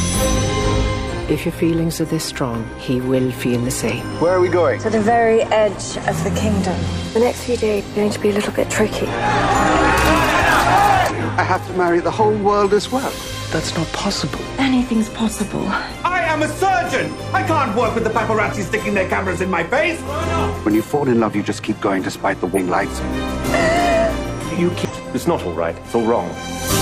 If your feelings are this strong, he will feel the same. Where are we going? To the very edge of the kingdom. The next few days are going to be a little bit tricky. you, I have to marry the whole world as well. That's not possible. Anything's possible. I'm a surgeon. I can't work with the paparazzi sticking their cameras in my face. When you fall in love, you just keep going despite the warning lights. You keep It's not all right. It's all wrong.